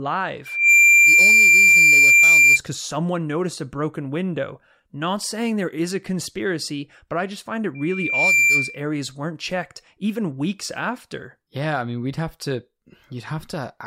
alive. The only reason they were found was because someone noticed a broken window. Not saying there is a conspiracy, but I just find it really odd that those areas weren't checked even weeks after. Yeah, I mean, we'd have to you'd have to